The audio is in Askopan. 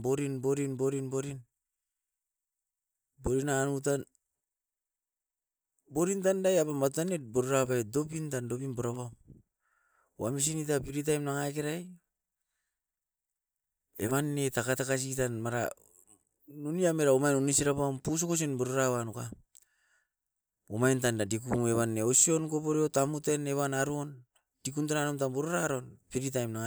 borin, borim, borim, borim borinanu tan, borin tandaii aveu matanoit burabet dop indan, dop in purapau. Wamsin i tai fri taim nangai kerai, evan ne takatakasi tan mara nuni amera omain oni sirapaum pusukusin burara uan nuka. Poumain tanda dekum evan ne osion koporio tamuten evan araun dikum tenan taburera raon fri taim